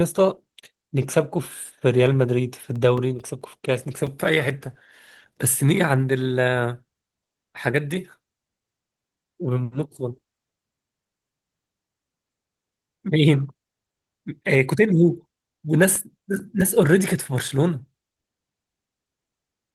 يا اسطى نكسبكم في ريال مدريد في الدوري نكسبكم في الكاس نكسبكم في اي حته بس نيجي عند الحاجات دي وبنوصل مين آه كوتينيو وناس ناس اوريدي كانت في برشلونه